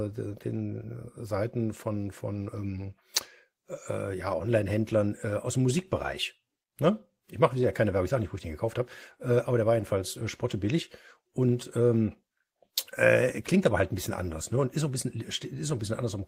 den Seiten von, von ähm, äh, ja, Online-Händlern äh, aus dem Musikbereich. Ne? Ich mache ja keine Werbung, ich sage nicht, wo ich den gekauft habe, äh, aber der war jedenfalls äh, spottebillig. Und ähm, äh, klingt aber halt ein bisschen anders, ne? Und ist so ein bisschen, ist so ein bisschen anders am